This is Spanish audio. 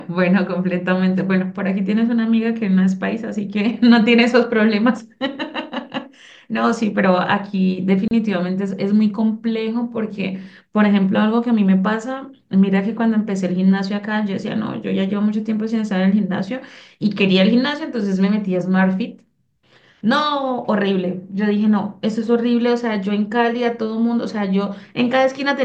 Bueno, completamente. Bueno, por aquí tienes una amiga que no es paisa, así que no tiene esos problemas. No, sí, pero aquí definitivamente es, es muy complejo porque, por ejemplo, algo que a mí me pasa, mira que cuando empecé el gimnasio acá, yo decía, no, yo ya llevo mucho tiempo sin estar en el gimnasio y quería el gimnasio, entonces me metí a SmartFit no, horrible. Yo dije, no, eso es horrible. O sea, yo en Cali a todo mundo, o sea, yo en cada esquina